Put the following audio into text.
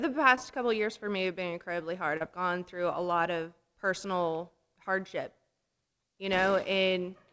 the past couple years for me have been incredibly hard. I've gone through a lot of personal hardship, you know, and